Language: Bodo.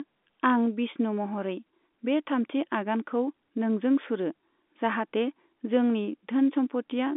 आं विष्णु महरै, बे थामथि आगानखौ नोंजों सुरो, जाहाथे जोंनि धोन सम्फथिया